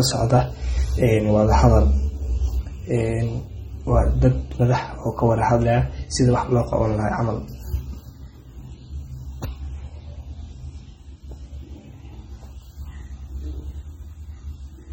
kasocdah ee wamaxaway een wa dad madaxa oo kawlahadlayo sethi wax lo qaawan lahay camal.